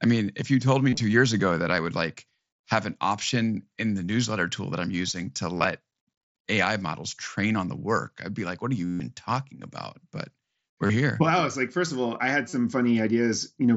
I mean, if you told me 2 years ago that I would like have an option in the newsletter tool that I'm using to let AI models train on the work, I'd be like, what are you even talking about? But we're here. Well, I was like, first of all, I had some funny ideas, you know,